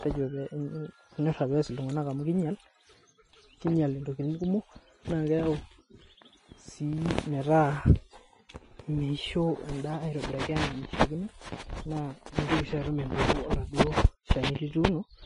atejo pias iltung'anak amu kiinyal, kiinyal intokiting' kumok naa keyau sii metaa meisho endaa aitobiraki enaa enaishiakino naa mintoki atum oladwoo shani lituuno